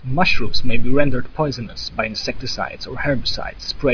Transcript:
Mushrooms may be rendered poisonous by insecticides or herbicides sprayed